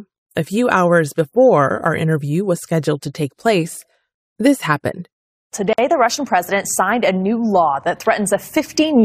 a few hours before our interview was scheduled to take place, this happened. Today, the Russian president signed a new law that threatens a 15